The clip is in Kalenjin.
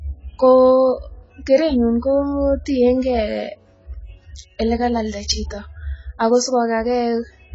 kerenyuun koo tiengee olegalalda chito ago asigogagee